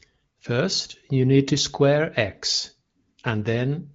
First you need to square x, and then